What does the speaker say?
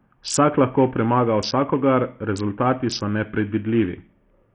Vsak lahko premaga vsakogar, rezultati so nepredvidljivi.